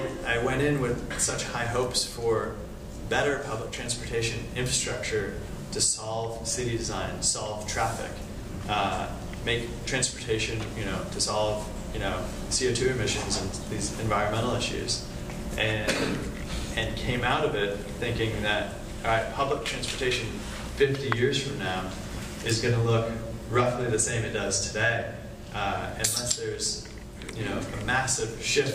I went in with such high hopes for better public transportation infrastructure to solve city design, solve traffic, uh, make transportation, you know, to solve, you know, CO2 emissions and these environmental issues. And, and came out of it thinking that all right. public transportation 50 years from now is going to look roughly the same it does today, uh, unless there's you know a massive shift